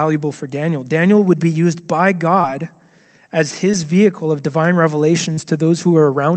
valuable for Daniel. Daniel would be used by God as his vehicle of divine revelations to those who were around